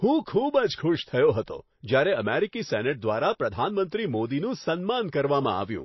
હું ખૂબ જ ખુશ થયો હતો જ્યારે અમેરિકી સેનેટ દ્વારા પ્રધાનમંત્રી મોદીનું સન્માન કરવામાં આવ્યું.